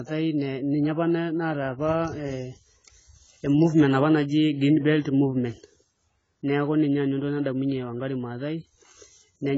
Mathaai ninye apa naata apa ee e movement apa naji Green Belt Movement, neeku ninye nanu entoki nadamunyie Wangari Mathaai